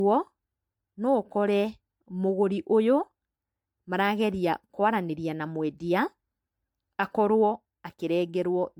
ũguo no ũkore mũgũri ũyũ marageria kwaranĩria na mwendia akorwo akĩrengerwo